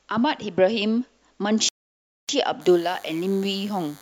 Ahmad Ibrahim Munshi Abdullah and Lim Yew Hock